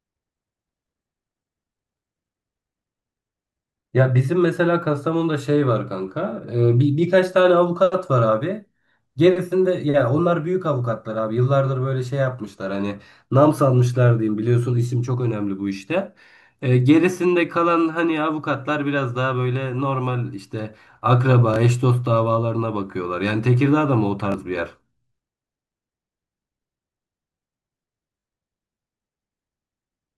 Ya bizim mesela Kastamonu'da şey var kanka. Ee, bir, birkaç tane avukat var abi. Gerisinde ya onlar büyük avukatlar abi. Yıllardır böyle şey yapmışlar hani nam salmışlar diyeyim. Biliyorsun isim çok önemli bu işte. Ee, gerisinde kalan hani avukatlar biraz daha böyle normal işte akraba, eş dost davalarına bakıyorlar. Yani Tekirdağ da mı o tarz bir yer?